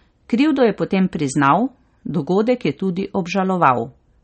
Krivdo je potem priznal, dogodek je tudi obžaloval.